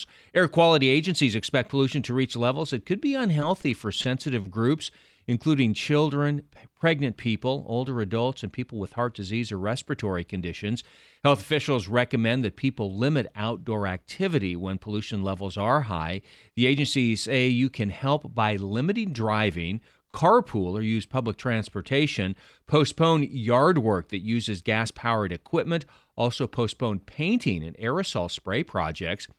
Air quality agencies expect pollution to reach levels that could be unhealthy for sensitive groups, including children, pregnant people, older adults, and people with heart disease or respiratory conditions. Health officials recommend that people limit outdoor activity when pollution levels are high. The agencies say you can help by limiting driving, carpool or use public transportation, postpone yard work that uses gas powered equipment, also postponed painting and aerosol spray projects.